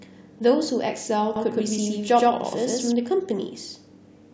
those who excel could receive job offers from the companies